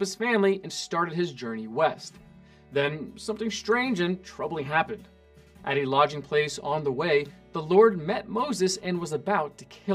his family, and started his journey west. Then something strange and troubling happened. At a lodging place on the way, the Lord met Moses and was about to kill